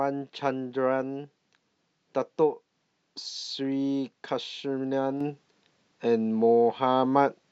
Ramachandran Dato Sri Krishna and Muhammad